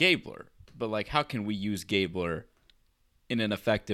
Gabler, but like, how can we use Gabler in an effective